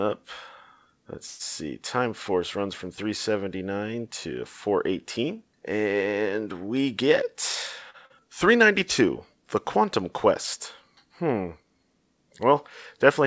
up. Let's see, Time Force runs from 379 to 418. And we get 392, The Quantum Quest. Hmm. Well, definitely